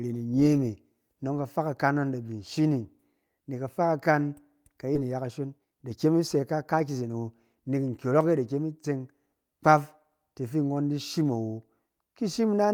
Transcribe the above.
iren inye me, nɔng kafa kakan nghɔn da bin shining nek kafa kakan kayet ni iyakashon, ida kyem isɛ ika ka ki izen awo nek nkyɔrɔk e da kyem in tseng kpaff ti fi nghɔn di shim awo, ki shim ina